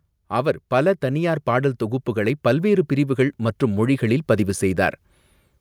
அவர் பல தனியார் பாடல் தொகுப்புகளைப் பல்வேறு பிரிவுகள் மற்றும் மொழிகளில் பதிவு செய்தார்.